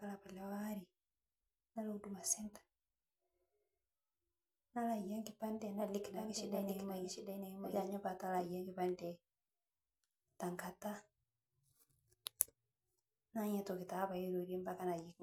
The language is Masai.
lapaa leware nalo (cs huduma center cs), nalo ayiaya nkipande naliki naake shidai naimayie ajo anyoo patalo ayiaya nkipande ahai takata naa niatoki taa pairorie mbataa nayieki